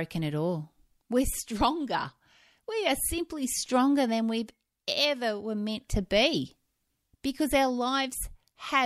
broken at all. We're stronger. We are simply stronger than we've ever were meant to be because our lives have